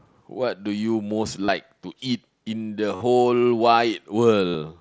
what do you most like to eat in the whole wide world